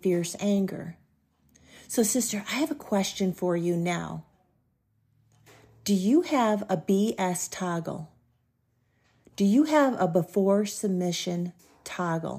fierce anger. So, sister, I have a question for you now. Do you have a BS toggle? Do you have a before submission toggle?